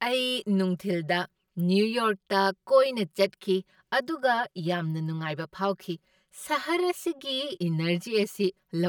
ꯑꯩ ꯅꯨꯡꯊꯤꯜꯗ ꯅ꯭ꯌꯨ ꯌꯣꯔꯛꯇ ꯀꯣꯏꯅ ꯆꯠꯈꯤ ꯑꯗꯨꯒ ꯌꯥꯝꯅ ꯅꯨꯡꯉꯥꯏꯕ ꯐꯥꯎꯈꯤ꯫ ꯁꯍꯔ ꯑꯁꯤꯒꯤ ꯏꯅꯔꯖꯤ ꯑꯁꯤ